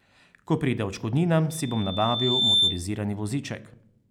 Ko pride odškodnina, si bom nabavil motorizirani voziček.